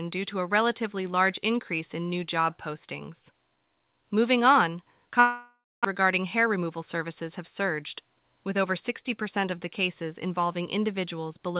due to a relatively large increase in new job postings. Moving on, regarding hair removal services have surged, with over 60% of the cases involving individuals below